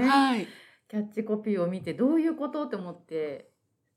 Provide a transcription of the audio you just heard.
はい。キャッチコピーを見て、どういうことって思って